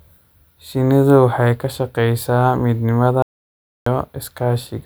Shinnidu waxay ka shaqaysaa midnimada iyo iskaashiga.